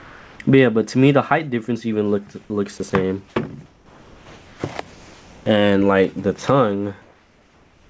But yeah, but to me the height difference even looked looks the same. And like the tongue,